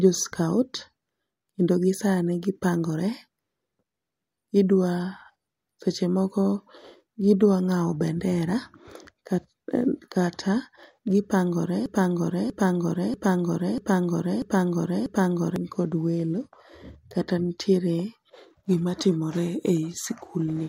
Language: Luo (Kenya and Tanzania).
jo scout kendo gin gipang'ore ,seche moko gidwa ng'awo bendera kata gipangore gin kod welo kata nitiere gima timore ei school ni